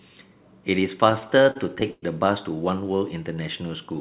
it is faster to take the bus to One World International School